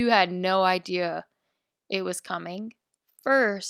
had no idea it was coming, first,